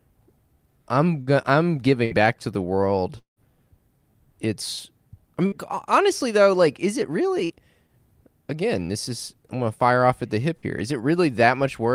I'm I'm giving back to the world it's I mean honestly though like is it really again this is I'm going to fire off at the hip here is it really that much worse